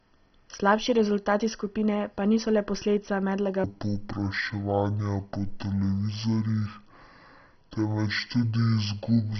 Slabši rezultati skupine pa niso le posledica medlega povpraševanja po televizorjih, temveč tudi izgub